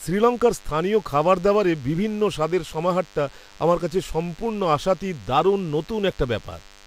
শ্রীলঙ্কার স্থানীয় খাবারদাবারে বিভিন্ন স্বাদের সমাহারটা আমার কাছে সম্পূর্ণ আশাতীত দারুণ নতুন একটা ব্যাপার!